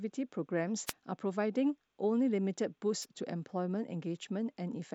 programmes are providing only limited boosts to employment engagement and